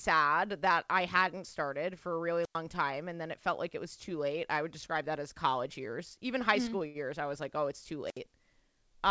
sad that I hadn't started for a really long time and then it felt like it was too late. I would describe that as college years. Even high mm-hmm. school years I was like, "Oh, it's too late."